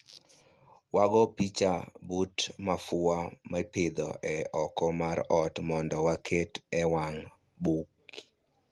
Wago picha but mafua mopidhi e oko mar ot mondo waket e wang' buk